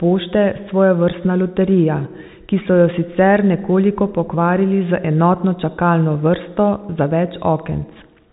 pošte svojevrstna loterija, ki so jo sicer nekoliko pokvarili z enotno čakalno vrsto za več okenc.